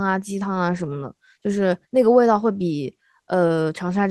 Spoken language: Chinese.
啊、鸡汤啊什么的，就是那个味道会比呃长沙